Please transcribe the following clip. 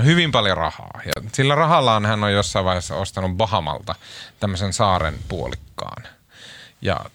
on hyvin paljon rahaa. Ja sillä rahallaan hän on jossain vaiheessa ostanut Bahamalta tämmöisen saaren puolikkaan. Ja